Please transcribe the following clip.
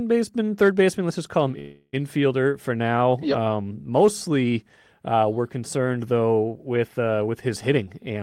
baseman, third baseman, let's just call him infielder for now. Yep. Um, mostly. Uh, we're concerned though with uh, with his hitting, and